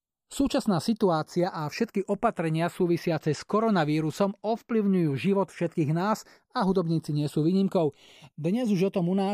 Súčasná situácia a všetky opatrenia súvisiace s koronavírusom ovplyvňujú život všetkých nás a hudobníci nie sú výnimkou. Dnes už o tom u nás